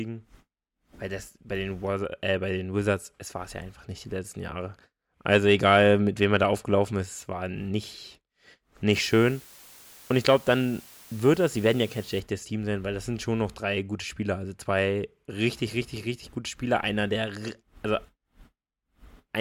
kriegen. Weil das bei den, äh, bei den Wizards, es war es ja einfach nicht die letzten Jahre. Also egal, mit wem er da aufgelaufen ist, es war nicht, nicht schön. Und ich glaube, dann wird das, sie werden ja kein schlechtes Team sein, weil das sind schon noch drei gute Spieler. Also zwei richtig, richtig, richtig gute Spieler. Einer, der, also